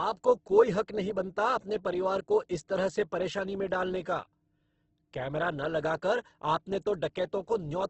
आपको कोई हक नहीं बनता अपने परिवार को इस तरह से परेशानी में डालने का। कैमरा न लगा कर आपने तो डकैतों को न्योता